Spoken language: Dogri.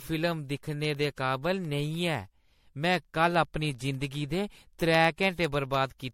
फिल्म दिक्खने दे काबल नेईं ऐ। में कल्ल अपनी जिंदगी दे त्रै घैंटे बर्बाद